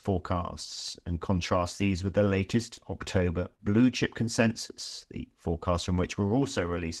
forecasts and contrast these with the latest October blue chip consensus, the forecasts from which were also released